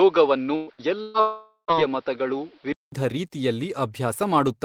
ಯೋಗವನ್ನು ಎಲ್ಲಾ ಮತಗಳು ವಿವಿಧ ರೀತಿಯಲ್ಲಿ ಅಭ್ಯಾಸ ಮಾಡುತ್ತವೆ.